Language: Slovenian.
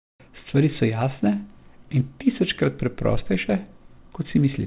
Stvari so jasne in tisočkrat preprostejše, kot si mislite.